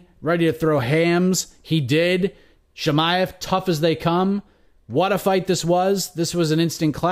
ready to throw hams. He did. Chimaev, tough as they come. What a fight this was. This was an instant